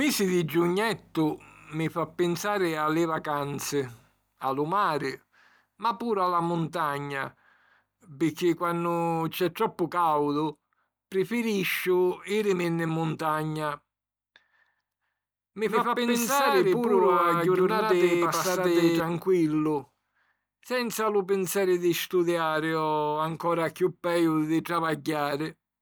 misi di giugnettu mi fa pinsari a li vacanzi, a lu mari, ma puru a la muntagna, pirchì quannu c'è troppu càudu, prifirisciu jiriminni 'n muntagna. Mi fa pinsari puru a jurnati passati tranquillu, senza lu pinseri di studiari o, ancora chiù peju, di travagghiari.